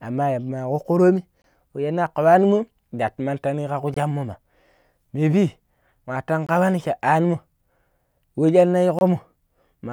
ayamaigo koromi waina kobarimo da jantiya tujoranma maybe ma antanga wani shanimo wainjigomo